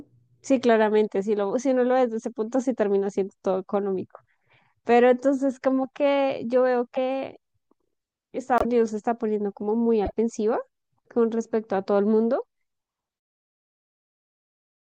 sí, claramente, si lo, si no lo ves desde ese punto, sí termina siendo todo económico. Pero entonces como que yo veo que Estados Unidos se está poniendo como muy a defensiva con respecto a todo el mundo. Y entonces como que eso